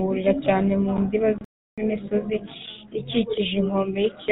guhuhira cyane mu ndiba z’imisozi ikikije inkombe y’ikiyaga